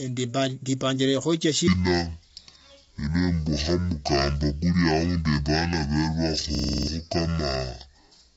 ndipangile khuekia shina nembukaa mkamba aundi bana ba bekho kama